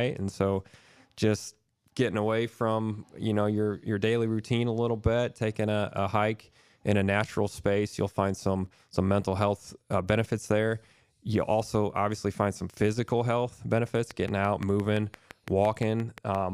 and so just getting away from you know your your daily routine a little bit taking a, a hike in a natural space. You'll find some some mental health uh, benefits there. You also obviously find some physical health benefits, getting out, moving, walking. Um,